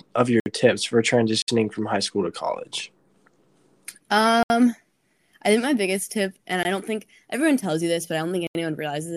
of your tips for transitioning from high school to college?" Um, I think my biggest tip, and I don't think everyone tells you this, but I don't think anyone realizes